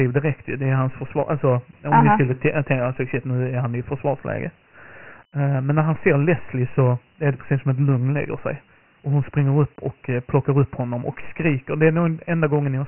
direkt ju. Det är hans försvar, alltså om Aha. ni skulle tänka att shit, nu är han i försvarsläge. Uh, men när han ser Leslie så är det precis som ett lugn lägger sig. Och hon springer upp och eh, plockar upp honom och skriker. Det är nog enda gången ni har